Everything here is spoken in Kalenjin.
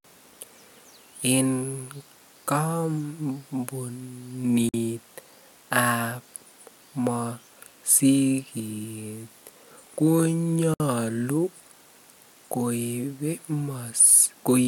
En kombunitab mosiket konyolu koibe